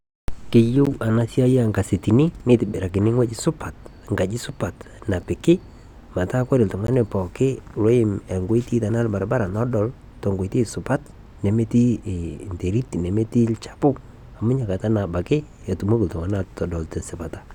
keyieu enaa siai onkasetini nitobirakini wueji supat enkaji supat napiki metaa wore ookin tungani oim enkoitoi nedol tenkoitoi supat nemetii enterit nemetii ilchafu